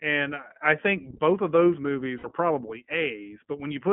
and I think both of those movies are probably A's, but when you put